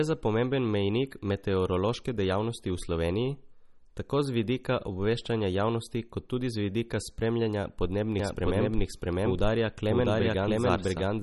za pomemben mejnik meteorološke dejavnosti v Sloveniji, tako z vidika obveščanja javnosti kot tudi z vidika spremljanja podnebnih sprememb, poudarja Klemen Bergant z Arsa.